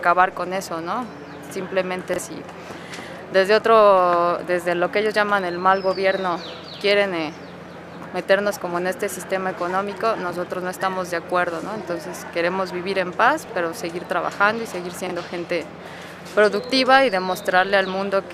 acabar con eso, ¿no? Simplemente si desde otro, desde lo que ellos llaman el mal gobierno, quieren eh, meternos como en este sistema económico, nosotros no estamos de acuerdo, ¿no? Entonces queremos vivir en paz, pero seguir trabajando y seguir siendo gente productiva y demostrarle al mundo